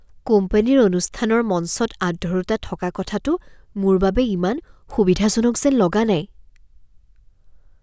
কোম্পানীৰ অনুষ্ঠানৰ মঞ্চত আঁত ধৰোঁতা থকা কথাটো মোৰ বাবে ইমান সুবিধাজনক যেন লগা নাই।